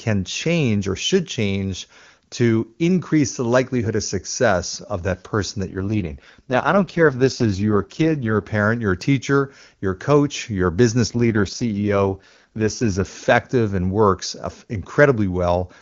can change or should change to increase the likelihood of success of that person that you're leading. Now, I don't care if this is your kid, your parent, your teacher, your coach, your business leader, CEO, this is effective and works incredibly well.